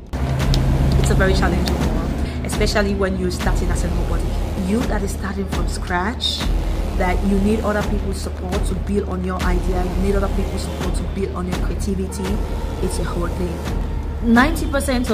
It's a very challenging world, especially when you're starting as a nobody. You that is starting from scratch, that you need other people's support to build on your idea, you need other people's support to build on your creativity. It's a whole thing. 90%